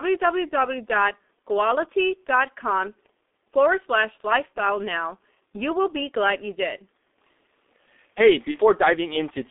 www.goality.com forward slash lifestyle now. You will be glad you did. Hey, before diving into